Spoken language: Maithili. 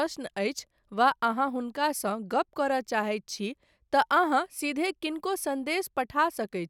प्रश्न अछि वा अहाँ हुनकासँ गप करय चाहैत छी तँ अहाँ सीधे किनको सन्देश पठा सकैत